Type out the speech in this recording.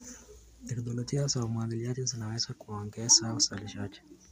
Teknolojia za umwagiliaji zinaweza kuongeza uzalishaji.